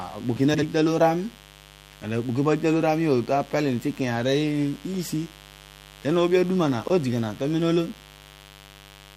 okpoki na digh ta loor ami den okpoki opo bho adigh taloor ami obho tapelini ti ikanya arisi, den oobi aduma na odi na kadume olo, ezo